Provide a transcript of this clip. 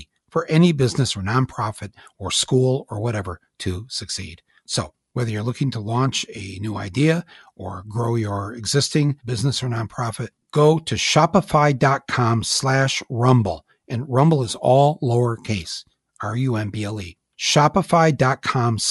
for any business or nonprofit or school or whatever to succeed. So, whether you're looking to launch a new idea or grow your existing business or nonprofit, go to shopify.com slash rumble. And rumble is all lowercase, R-U-M-B-L-E shopify.com